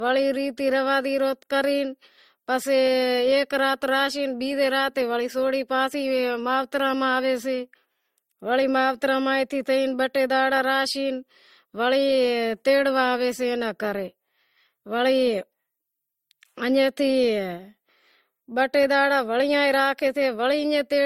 وڑی ریتی رواز کری پسے ایک رات راہشیں پسے بیزی رات سوری پاچھی مائتراں میں آوشے وڑی مایتراں ماں تھی بہ ٹے دہاڑا راہشیں وڑی تیڑوا آوشے گھرے ایئں تھی بہ ٹے دہاڑا وڑی راکھے سیں وڑی ایئں تیڑی